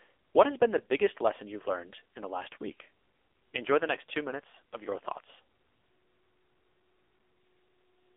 What has been the biggest lesson you've learned in the last week? Enjoy the next two minutes of your thoughts.